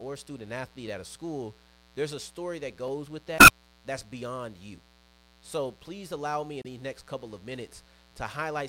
or student athlete at a school, there's a story that goes with that that's beyond you. So please allow me in these next couple of minutes to highlight